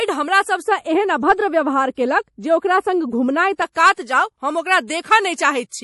हमरासभसँ एहन अभद्र व्यवहार कयलक जे ओकरा सङ्ग घुमनाय तऽ कात जाओ, हम ओकरा देखय नहि चाहैत